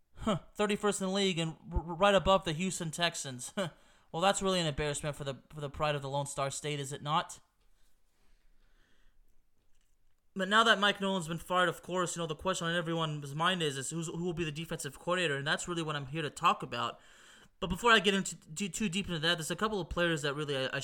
Huh, 31st in the league and r- right above the Houston Texans. Huh. well, that's really an embarrassment for the for the pride of the Lone Star State, is it not? But now that Mike Nolan's been fired, of course, you know the question on everyone's mind is, is who will be the defensive coordinator, and that's really what I'm here to talk about. But before I get into too, too deep into that, there's a couple of players that really I, I